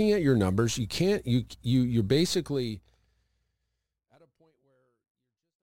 at your numbers. You can't, you, you, you're basically, at a point where you're just